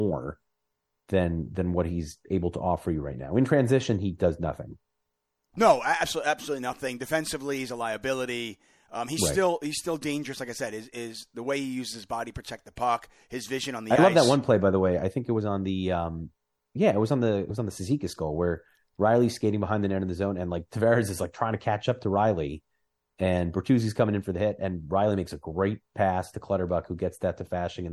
more than than what he's able to offer you right now. In transition, he does nothing. No, absolutely, absolutely nothing. Defensively, he's a liability. Um, he's right. still he's still dangerous. Like I said, is is the way he uses his body protect the puck, his vision on the. I ice. love that one play, by the way. I think it was on the, um, yeah, it was on the it was on the Cizikas goal where Reilly's skating behind the net in the zone, and like Tavares is like trying to catch up to Reilly, and Bertuzzi's coming in for the hit, and Reilly makes a great pass to Clutterbuck, who gets that to Fasching, and